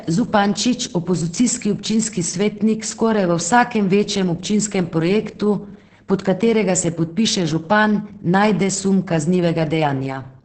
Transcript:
Zupančič, opozicijski občinski svetnik skoraj v vsakem večjem občinskem projektu, pod katerega se podpiše župan, najde sum kaznivega dejanja.